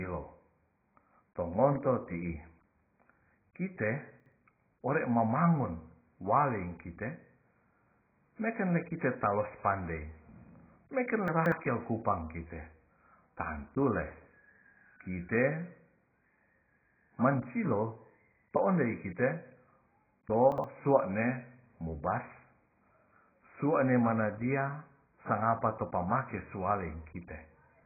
tokiilo tongonto ti kite ore' mamangun waleng kite meken le kite taloas pandei mekenle rakel kupang kite tantule kite mensilo tondei kite to suane mubas suane manadia sangapa to pamake sualeng kite